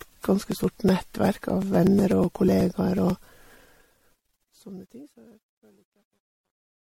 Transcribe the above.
ganske stort nettverk av venner og kollegaer og sånne ting, så jeg føler ikke at jeg savner